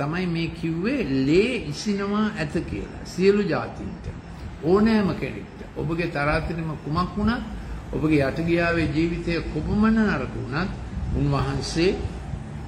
තමයි මේ කිව්වේ ලේ ඉසිනවා ඇත කියලා. සියලු જાතින්ට. ඕනෑම කෙනෙක්ට ඔබගේ තරාතිරම කුමක් වුණත් ඔබගේ යටගියාවේ ජීවිතය කොපමණ නරක වුණත් උන්වහන්සේගේ